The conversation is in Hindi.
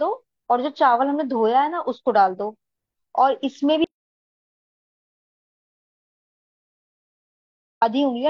दो और जो चावल हमने धोया है ना उसको डाल दो और इसमें भी आधी उंगलियां